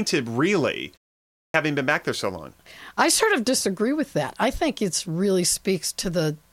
really having been back there so long. I sort of disagree with that. I think it really speaks to the